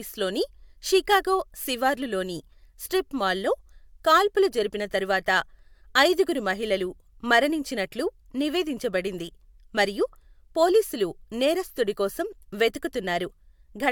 లోని షికాగో శివార్లు లోని స్ట్రిప్ మాల్లో కాల్పులు జరిపిన తర్వాత ఐదుగురు మహిళలు మరణించినట్లు నివేదించబడింది మరియు పోలీసులు నేరస్థుడి కోసం వెతుకుతున్నారు,